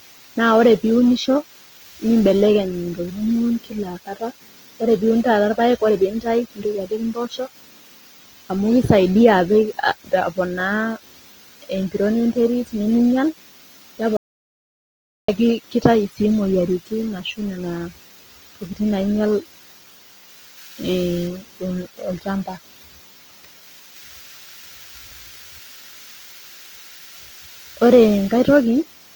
naa ore piiunisho nimbelekeny intokiting niun amu kisaidia aponaa empiron enterit kitayu sii imoyiaritin ashu intokiting nainyal olchamba Ore enkae toki naa